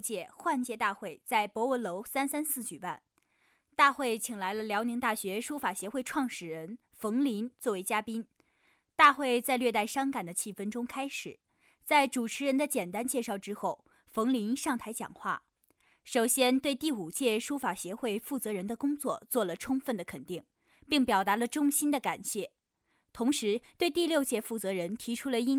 届换届大会在博文楼三三四举办。大会请来了辽宁大学书法协会创始人冯林作为嘉宾。大会在略带伤感的气氛中开始。在主持人的简单介绍之后，冯林上台讲话。首先，对第五届书法协会负责人的工作做了充分的肯定，并表达了衷心的感谢。同时，对第六届负责人提出了殷